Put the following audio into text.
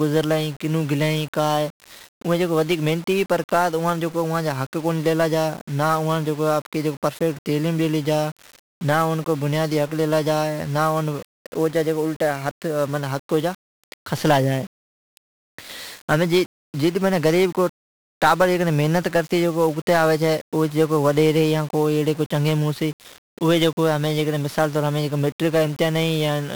گزرلین ھی کیون گلین ھی کاہے۔ اوین ودھیک محنتی ھی پر اوان آپکا حق کونی ڈیلا جا، نا اون کو پرفیکٹ تعلیم دیلی جا، نا او کو بنیادی حق ڈیلا جا ائین او جا حق الٹی کھسلا جا ہے۔ جد غریب کو محنت کرتی اگتی آوی تو اٹھی جکو وڈیری ھی یا چگی مڑس ھی۔ ھمین مثالطور ھمین جکو میٹرکا جین امتحانین ھی